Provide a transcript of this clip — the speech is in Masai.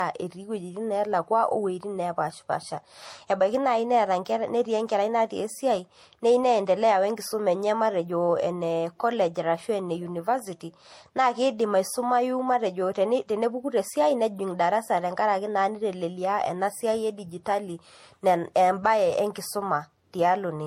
etii wuejitin nalakwa ashu wueitin napaasha ebaki nai netii enkerai natii esiai neyieu niendelea enkisuma enye matejo ene college ashu university nedim aendelea aisumai ashu matejo tenepuku tesiai nejing darasa tenkaraki intelelikia ena siai e digitali embae enkisuma tialo